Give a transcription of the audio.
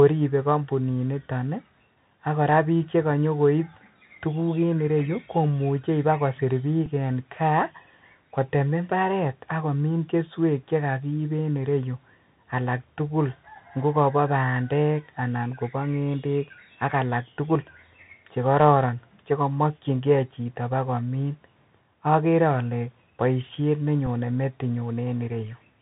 koribe kombuniniton ak kora biik chekonyokoib tukuk en ireyu komuche ibakosir biik en kaa kotem imbaret ak komin keswek chekokiib en ireyu alak tukul ng'o Kobo bandek anan kobo ng'endek ak alak tukul chekororon chekomokying'e chito bakomin, okere olee boishet nenyone metinyun en ireyu.